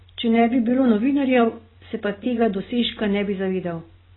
Če ne bi bilo novinarjev, se pa tega dosežka ne bi zavedal.